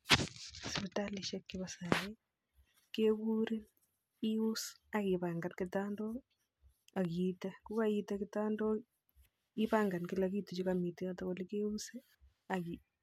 Sipitalishek chepo kasari kekurin ius ak ipangan kitandok ak iite, yekoiite kitandok ipangan kila kitu chekomiten yoton ole keuse ak